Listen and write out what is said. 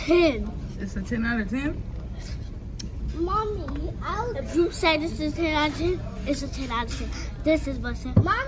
ten. It's a ten out of ten? Mommy, I'll... If you say this is 10 out of 10, it's a 10 out of 10. This is what Mommy,